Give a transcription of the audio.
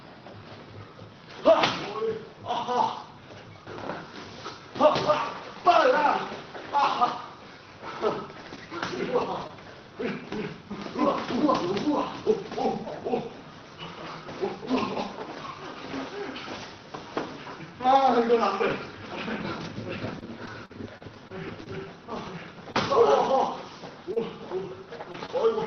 하, 아하, 하, 하, 빨라, 아하. 우와 우와 우와 우와 오오 오 아 이건 안돼 어허 오오 아이고